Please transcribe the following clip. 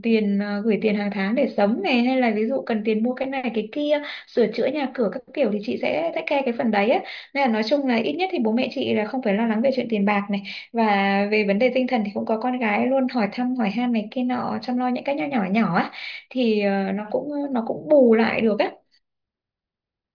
tiền ờ, gửi tiền hàng tháng để sống này hay là ví dụ cần tiền mua cái này cái kia sửa chữa nhà cửa các kiểu thì chị sẽ take care cái phần đấy ấy. Nên là nói chung là ít nhất thì bố mẹ chị là không phải lo lắng về chuyện tiền bạc này và về vấn đề tinh thần thì cũng có con gái luôn hỏi thăm hỏi han này kia nọ chăm lo những cái nhỏ nhỏ nhỏ á thì ờ, nó cũng nó cũng bù lại được á